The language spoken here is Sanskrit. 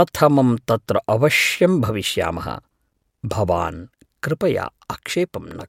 प्रथमं तत्र अवश्यं भविष्यामः, भवान् कृपया आक्षेपं न